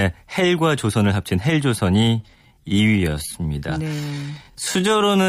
헬과 조선을 합친 헬조선이 2위였습니다. 네. 수저로는